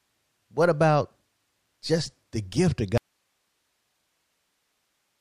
what about just the gift that God